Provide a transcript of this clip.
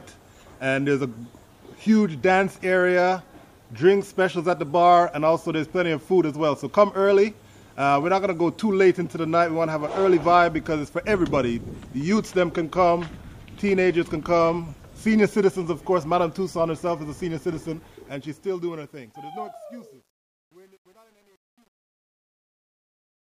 And there's a huge dance area, drink specials at the bar, and also there's plenty of food as well. So come early. Uh, we're not going to go too late into the night. We want to have an early vibe because it's for everybody. The youths them can come, teenagers can come, senior citizens, of course, Madame Toussaint herself is a senior citizen, and she's still doing her thing. So there's no excuses. We're, in, we're not in any excuse business. Portsmouth,